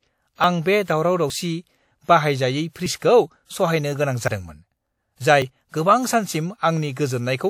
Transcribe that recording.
आं बे दावराव-दावसि, बाहायजायै फ्रिजखौ सहायनो गोनां जादोंमोन, जाय गोबां सानसिम आंनि गोजोन्नायखौ